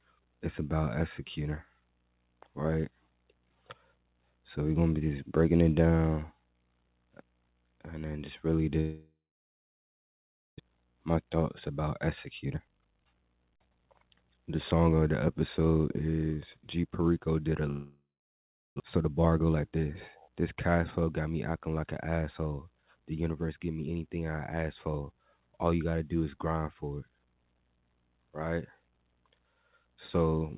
It's about executor, right? So we're gonna be just breaking it down and then just really just my thoughts about Executor. The song of the episode is G Perico Did a So the bar go like this. This cash flow got me acting like an asshole. The universe give me anything I ask for. All you gotta do is grind for it. Right? So